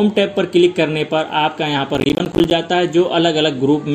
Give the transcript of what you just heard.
tab पर click करने पर आपका यहाँ पर रिबन खुल जाता है जो अलग अलग ग्रुप में